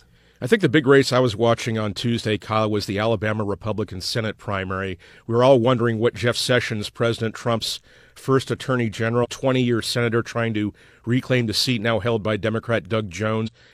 I think the big race I was watching on Tuesday, Kyle, was the Alabama Republican Senate primary. We were all wondering what Jeff Sessions, President Trump's first attorney general, 20 year senator trying to reclaim the seat now held by Democrat Doug Jones,